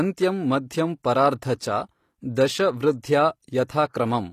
ಅಂತ್ಯಂ ಮಧ್ಯಂ ಪರಾರ್ಧ ಚ, ದಶ ವೃಧ್ಯಾ ಯಥಾ ಕ್ರಮಮ್।